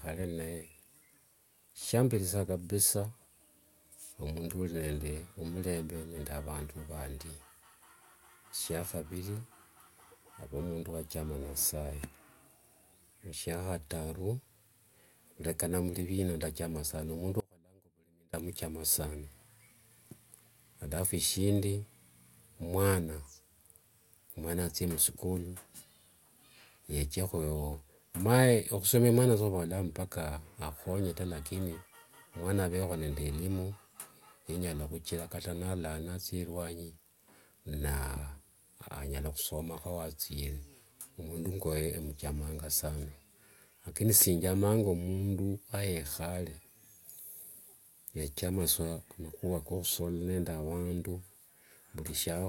ndekhale inaye, shiamberi sa kabisa omundu uli nende omulembe nende avandu vandi. Shiakhaviri ave mundu wachama nasaye eshiakhataru vhuleka ndachama sana. Omundu ndamuchama sana. Alafu shindi mwana, mwana athie musukuli yethekho, omaye khusomia omwana sikhuvolanga mpaka akhukhonye taa lakini mwana avekho nende elimu inyala khuchira kata narura nathia eruanyi na anyala khusomakho wathio. Mundu ngoyo emuthamanga sana. Lakini senthamanga omundu wiyikhale, yachamasa makhua kokhusolana nende avandu, vuli